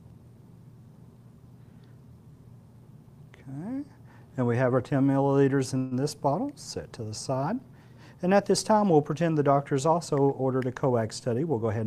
And we have our 10 milliliters in this bottle set to the side. And at this time, we'll pretend the doctor's also ordered a coag study. We'll go ahead